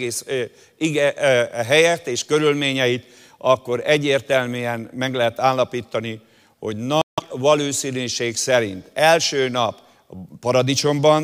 egész ige, helyet és körülményeit, akkor egyértelműen meg lehet állapítani, hogy nagy valószínűség szerint első nap paradicsomban